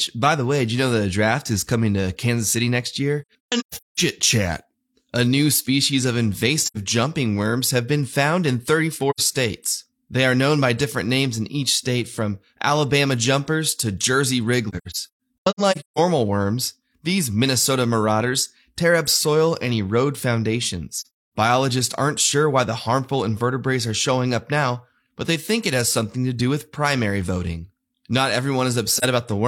by the way, do you know the draft is coming to Kansas City next year? Enough chit chat. A new species of invasive jumping worms have been found in 34 states. They are known by different names in each state, from Alabama jumpers to Jersey wrigglers. Unlike normal worms, these Minnesota marauders tear up soil and erode foundations. Biologists aren't sure why the harmful invertebrates are showing up now, but they think it has something to do with primary voting. Not everyone is upset about the